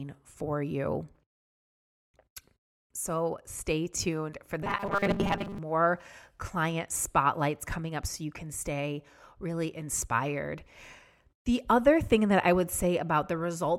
for you. So stay tuned for that. And we're going to be having more client spotlights coming up so you can stay really inspired. The other thing that I would say about the result